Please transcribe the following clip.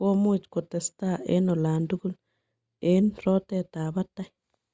komuuch kotestai eng olantugul eng roteet ap patet.